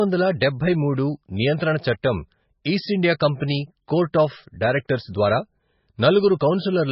వందల డబ్బై మూడు నియంత్రణ చట్టం East India Company court of directors ద్వారా నలుగురు కౌన్సెలర్లను